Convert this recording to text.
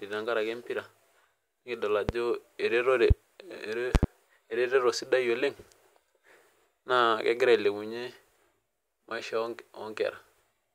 tenkaraki empira nikidol ajo erertoto sidai oleng nakegira ailepunye maisha onkera